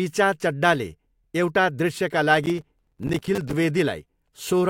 ऋचा चड्डाले एउटा दृश्यका लागि निखिल द्विवेदीलाई